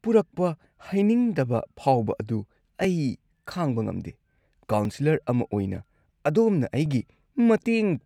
ꯄꯨꯔꯛꯄ ꯍꯩꯅꯤꯡꯗꯕ ꯐꯥꯎꯕ ꯑꯗꯨ ꯑꯩ ꯈꯥꯡꯕ ꯉꯝꯗꯦ꯫ ꯀꯥꯎꯟꯁꯦꯂꯔ ꯑꯃ ꯑꯣꯏꯅ, ꯑꯗꯣꯝꯅ ꯑꯩꯒꯤ ꯃꯇꯦꯡ